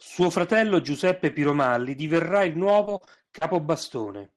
Suo fratello Giuseppe Piromalli diverrà il nuovo capobastone.